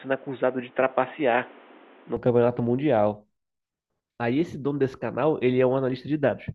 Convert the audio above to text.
sendo acusado de trapacear no campeonato mundial. Aí esse dono desse canal, ele é um analista de dados.